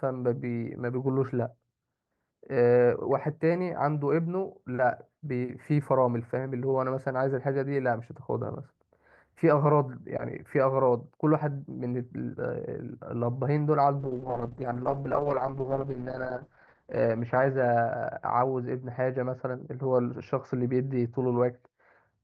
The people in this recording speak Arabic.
فما بي... ما بيقولوش لا آه واحد تاني عنده ابنه لا بي... في فرامل فاهم اللي هو انا مثلا عايز الحاجة دي لا مش هتاخدها مثلا في اغراض يعني في اغراض كل واحد من ال- ال- الابهين دول عنده غرض يعني الاب الاول عنده غرض ان انا آه مش عايز أ- اعوز ابن حاجة مثلا اللي هو الشخص اللي بيدي طول الوقت